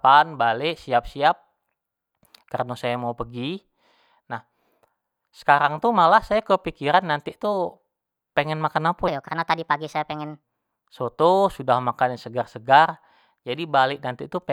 sarapan balek siap-siap, kareno sayo mau pergi, nah sekarang tu malah sayo kepikiran nanti tu pengen makan apo yo, kareno tadi pagi sayo pengen soto sudah makan yang segar-segar, jadi balek nanti tu